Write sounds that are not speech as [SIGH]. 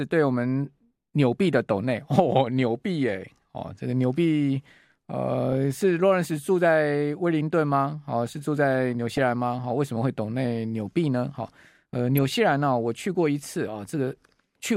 对我们纽币的抖内 [LAUGHS] 哦，纽币耶，哦，这个纽币呃，是 Lawrence 住在威灵顿吗？好，是住在纽西兰吗？好，为什么会抖内纽币呢？好，呃，纽西兰呢，我去过一次啊，这个去